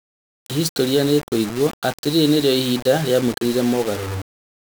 Historĩ nĩkũigwo atĩ rĩrĩ nĩrĩo ihinda rĩamũkĩrire moogarũrũku